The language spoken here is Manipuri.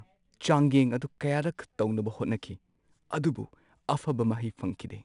ꯆꯥꯡꯌꯦꯡ ꯑꯗꯨ ꯀꯌꯥꯔꯛ ꯇꯧꯅꯕ ꯍꯣꯠꯅꯈꯤ ꯑꯗꯨꯕꯨ ꯑꯐꯕ ꯃꯍꯩ ꯐꯪꯈꯤꯗꯦ꯫